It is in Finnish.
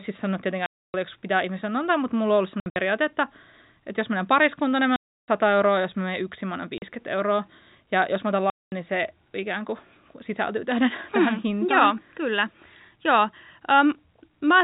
siis sanoa tietenkään, paljonko pitää ihmisen antaa, mutta mulla on ollut sellainen periaate, että, että jos mennään niin me 100 euroa, jos me menen yksin, mä annan 50 euroa. Ja jos mä otan lapsen, niin se ikään kuin sisältyy tähän, mm, tähän hintaan. Joo, kyllä. Joo, um, mä oon